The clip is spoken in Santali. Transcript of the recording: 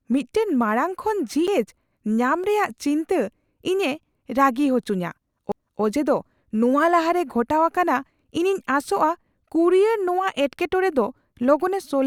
ᱢᱤᱫᱴᱟᱝ ᱢᱟᱲᱟᱝ ᱠᱷᱚᱱ ᱡᱷᱤᱡ ᱯᱮᱠᱮᱡᱽ ᱧᱟᱢ ᱨᱮᱭᱟᱜ ᱪᱤᱱᱛᱟᱹ ᱤᱧᱮ ᱨᱟᱹᱜᱤ ᱦᱚᱪᱚᱧᱟ ᱚᱡᱮᱫᱚ ᱱᱚᱶᱟ ᱞᱟᱦᱟᱨᱮ ᱜᱷᱚᱴᱟᱣ ᱟᱠᱟᱱᱟ; ᱤᱧᱤᱧ ᱟᱸᱥᱚᱜᱼᱟ ᱠᱩᱨᱤᱭᱟᱨ ᱱᱚᱶᱟ ᱮᱴᱠᱮᱴᱚᱬᱮ ᱫᱚ ᱞᱚᱜᱚᱱᱮ ᱥᱚᱞᱦᱮ